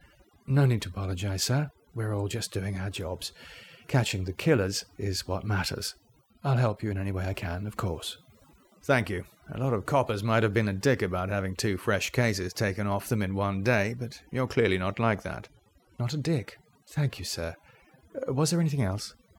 No need to apologise, sir. We're all just doing our jobs. Catching the killers is what matters. I'll help you in any way I can, of course. Thank you. A lot of coppers might have been a dick about having two fresh cases taken off them in one day, but you're clearly not like that. Not a dick. Thank you, sir. Uh, was there anything else?